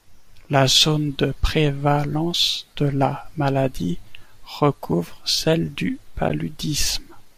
La zone de prévalence de la maladie recouvre celle du paludisme.